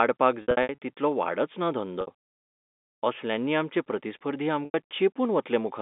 वाडपाक जाय तितलो वाडचना धंदो. असल्यांनी आमचे प्रतिस्पर्धी आमकां चेंपून वतले मुखार.